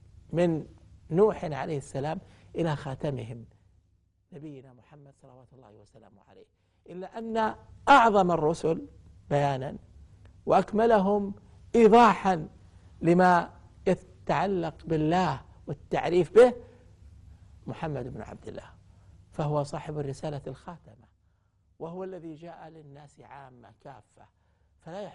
من نوح عليه السلام إلى خاتمهم نبينا محمد صلوات الله وسلامه عليه إلا أن أعظم الرسل بيانا وأكملهم إيضاحا لما يتعلق بالله والتعريف به محمد بن عبد الله فهو صاحب الرسالة الخاتمة وهو الذي جاء للناس عامة كافة فلا